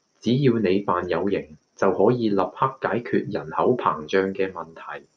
只要你扮有型，就可以立刻解決人口膨脹嘅問題